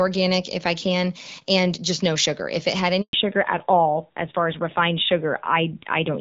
organic if I can and just no sugar. If it had any sugar at all as far as refined sugar, I I don't